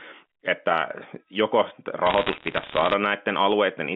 että joko rahoitus pitäisi saada näiden alueiden